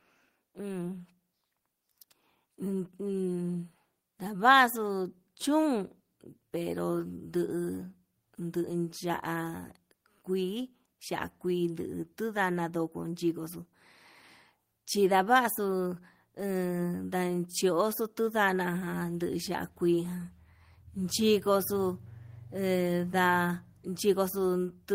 uun uun ndavaxu chún pero nduu nduu ya'á kui ya'a kuidutu nda'a nandoko chikoxu, chindavaxu ndachioxu tundana ján janduu ya'á kuijan chikoxu he nda'a chikoxu